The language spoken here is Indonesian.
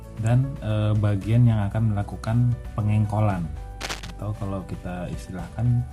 dan e, bagian yang akan melakukan pengengkolan atau kalau kita istilahkan